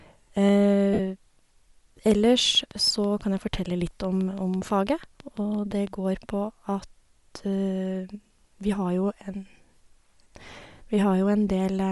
Ellers så kan jeg fortelle litt om om faget, og det går på at vi har jo en vi har jo en del